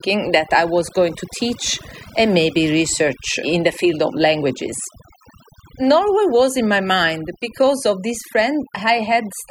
thinking that I was going to teach and maybe research in the field of languages. Norway was in my mind because of this friend. I had